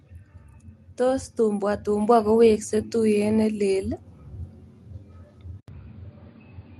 Tos Tumbua Tumbua kowekse tuyet nelel?